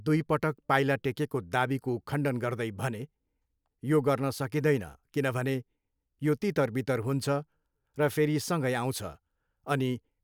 दुई पटक पाइला टेकेको दाबीको खण्डन गर्दै भने, यो गर्न सकिँदैन किनभने यो तितरबितर हुन्छ र फेरि सँगै आउँछ, अनि